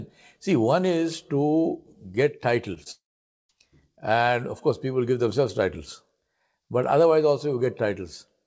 see, one is to get titles, and of course, people give themselves titles, but otherwise, also you get titles.